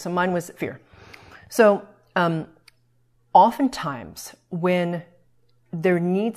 so mine was fear. So, um, oftentimes when there needs